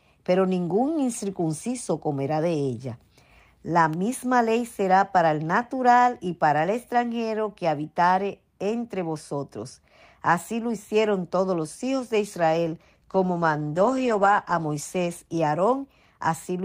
pero ningún incircunciso comerá de ella. La misma ley será para el natural y para el extranjero que habitare entre vosotros. Así lo hicieron todos los hijos de Israel, como mandó Jehová a Moisés y Aarón, así lo